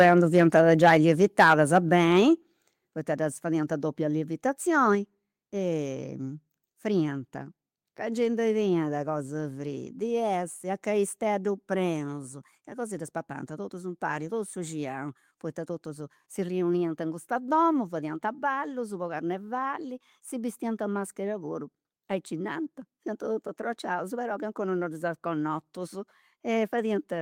candu fiant giai lievitadas beni, poita ddas fadiant doppia lievitazioni, friiant, ca gei ndi teniat cos'e frii, di essi, a canisteddus prenus, a goa si ddas papant totus impari, totu su 'ixinau, poita totus si riuniant in custa domu, fadiant ballus po carnevali, si bistiant a maschera puru, aici nant, fiant totus atrociaus, però calincunu non ddus at connotus, e fadiant